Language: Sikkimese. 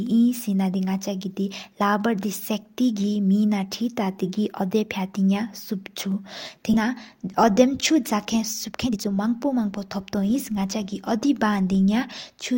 ལ་བར་དི་སག་ཏི་གི་སྨད་ན་ཐེག་ཏ་ཏི་གི་སབ་ཆུ། ཐིང་ས་ཧེན་ན་ཨོ་དེ་མ་ཆུ་བྱག་ཧ་པེན་སབ་ཀེན། མང་པོ་མང་པོ་ཐོབ་ཏོ་ཨིན་ནག་ཆ་གི། ཨོ་དེ་བཀ་ཧོན་དི་གི་ནག་ཆ་གི་ཆུ་གི་བྱག་ས་ལོ།